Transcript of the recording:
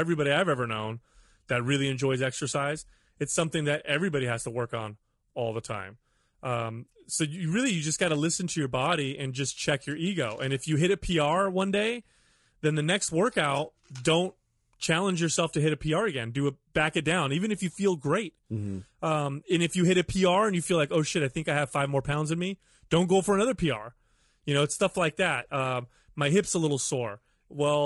everybody I've ever known that really enjoys exercise, it's something that everybody has to work on all the time. Um, so you really, you just got to listen to your body and just check your ego. And if you hit a PR one day, then the next workout, don't challenge yourself to hit a PR again. Do it, back it down, even if you feel great. Mm-hmm. Um, and if you hit a PR and you feel like, oh shit, I think I have five more pounds in me, don't go for another PR. You know, it's stuff like that. Um, my hip's a little sore. Well,